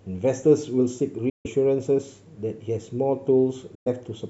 investors will seek reassurances that has more tools left to